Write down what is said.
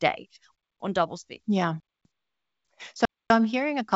day on double speed. Yeah. So I'm hearing a couple